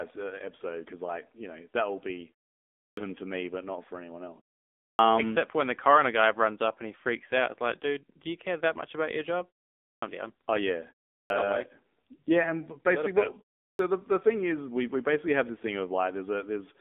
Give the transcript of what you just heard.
uh, episode because, like, you know, that will be heaven for me, but not for anyone else. Um, Except for when the coroner guy runs up and he freaks out. It's like, dude, do you care that much about your job? Calm down. Oh yeah, uh, yeah, and basically, what? So the the thing is, we we basically have this thing of like, there's a there's